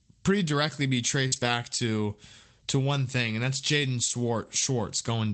pretty directly be traced back to to one thing, and that's Jaden Schwartz going